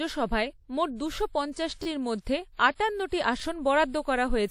রাজ্যসভায় মোট দুশো পঞ্চাশটির মধ্যে আটান্নটি আসন বরাদ্দ করা হয়েছে।